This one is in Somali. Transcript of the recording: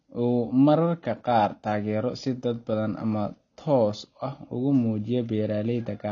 uu mararka qaar taageero si dadban ama toos ah ugu muujiyo beeraleyda, gaar